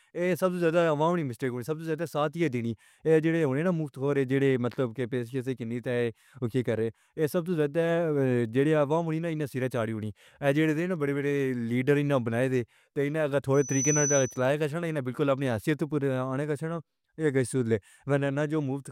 سب توں زیادہ نیں۔ عوامی مسٹیک وچ سب توں زیادہ ساتھ دینا اے جو ہوئے نا مفت خور۔ جیل وچ پین دی قوت توں وی کہہ رہے نیں سب توں زیادہ جیل عوام دی سیرے چارہی ہونی اے۔ وڈے وڈے لیڈراں نے بنائے نیں، تے ایسے تھوڑے طریقے نال چلاؤ گے تاں بالکل اپنی حیثیت تے آؤ گے۔ سنو ایہ کجھ سوا جو مفت